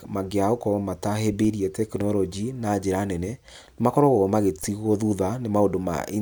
mangĩkorwo matahĩmbĩirie technology na njĩra nene. Nĩmakoragwo magĩtigwo thutha nĩ maũndũ ma